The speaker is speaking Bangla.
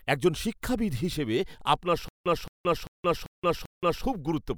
একজন শিক্ষাবিদ হিসেবে আপনার খুব গুরুত্বপূর্ণ।